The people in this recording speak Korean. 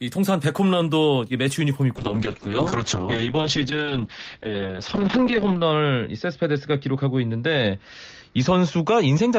이 통산 100홈런도 매치 유니폼 입고 넘겼고요. 그렇죠. 예, 이번 시즌 예, 31개 홈런을 세스페데스가 기록하고 있는데 이 선수가 인생